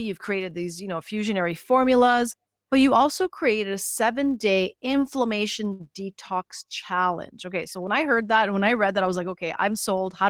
you've created these you know fusionary formulas but you also created a seven day inflammation detox challenge. Okay. So when I heard that and when I read that, I was like, okay, I'm sold. How